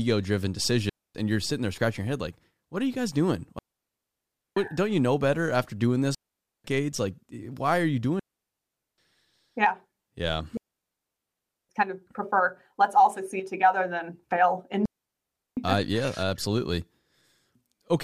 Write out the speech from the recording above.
ego driven decisions, and you're sitting there scratching your head like, what are you guys doing? What, what don't you know better after doing this decades? Like, why are you doing Yeah. Yeah. kind of prefer let's all succeed together than fail uh, yeah, absolutely.